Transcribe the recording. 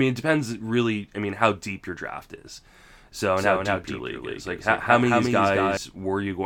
mean, it depends really, I mean, how deep your draft is. So, and how deep your league is. Like, how, how many of these guys were you